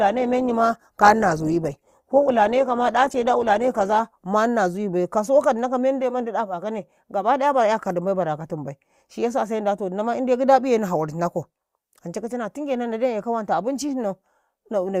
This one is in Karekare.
ilane menyima kanina zuyibai, ko ulanekama daaye da ulane kaza manna zuyibai kaso ka inna ka mende mandi ɗafakane gaba ɗaya ba'ya kaɗimbai barakatumba se yasa se inda ina inde gidaƃiye na ha'urhinakau ance kice natingenannade na eka wanta abinci hinnau nau na